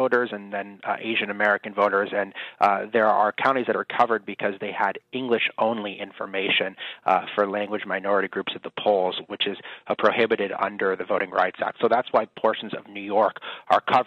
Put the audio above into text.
voters and then uh, Asian American voters. And uh, there are counties that are covered because they had English only information uh, for language minority groups at the polls, which is uh, prohibited under the Voting Rights Act. So that's why portions of New York are covered.